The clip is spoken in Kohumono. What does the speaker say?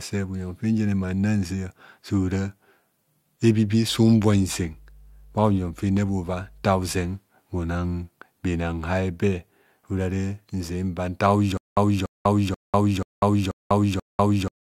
so ara ebibi so unuui zeng mba nta bhuyong bhusen bhunam henam aebe agba